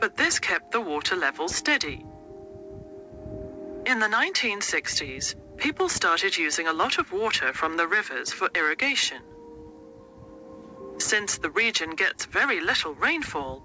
but this kept the water level steady. In the 1960s, people started using a lot of water from the rivers for irrigation. Since the region gets very little rainfall,